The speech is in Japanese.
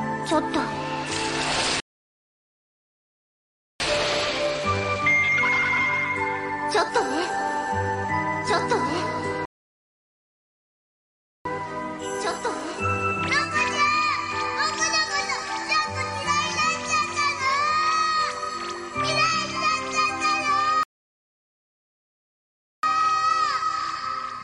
ちょっとちょっとねちょっと